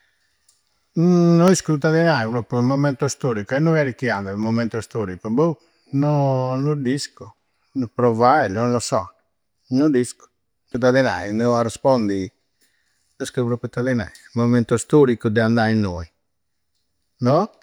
No iscu itta ti narri, propriu. Mommentu stroicu, innui cheri chi andu? Mommentu storicu. Bho! No no d'iscu. Provvai, non lo so. No d'iscu. Sa beridadi. Po arrispondi. No iscu propriu itta ti nai. Momento storicu de andai innui? No.